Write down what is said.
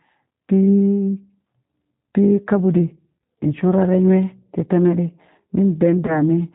pi pi kaɓutɗi in shurare nwe ti temetɗi min ben da mee